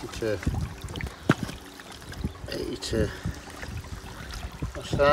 82 82 what's that